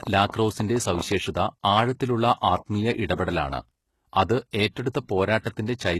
ലാക്രോസിന്റെ സവിശേഷത ആഴത്തിലുള്ള ആത്മീയ ഇടപെടലാണ്, അത് ഏറ്റെടുത്ത പോരാട്ടത്തിന്റെ